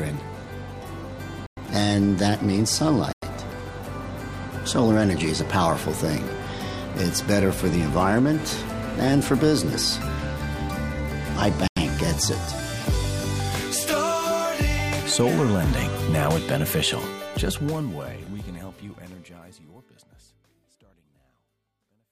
in. And that means sunlight. Solar energy is a powerful thing. It's better for the environment and for business. My bank gets it. Solar lending, now at Beneficial. Just one way we can help you energize your business. Starting now, Beneficial